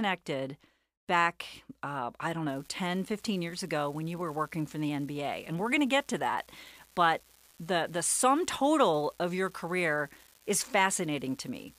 connected back, uh, I don't know, 10, 15 years ago when you were working for the NBA. And we're going to get to that. But the, the sum total of your career is fascinating to me.